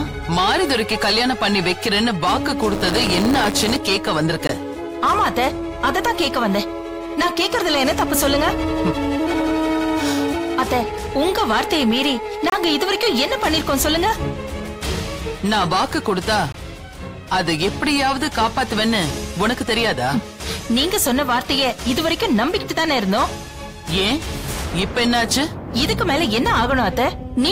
மாரிதுரைக்கு கல்யாணம் பண்ணி வைக்கிறேன்னு வாக்கு கொடுத்தது என்ன ஆச்சுன்னு கேட்க வந்திருக்க ஆமா அத்த அததான் கேட்க வந்தேன் நான் கேக்குறதுல என்ன தப்பு சொல்லுங்க அத்தை உங்க வார்த்தையை மீறி நாங்க இது வரைக்கும் என்ன பண்ணிருக்கோம் சொல்லுங்க நான் வாக்கு கொடுத்தா அது எப்படியாவது காப்பாத்துவேன்னு உனக்கு தெரியாதா நீங்க சொன்ன வார்த்தைய இது வரைக்கும் நம்பிக்கிட்டு தானே இருந்தோம் ஏன் இப்ப என்னாச்சு இதுக்கு மேல என்ன ஆகணும் அத்த